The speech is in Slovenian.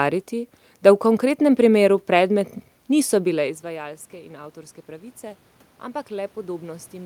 poudariti, da v konkretnem primeru predmet niso bile izvajalske in avtorske pravice, ampak le podobnost imen.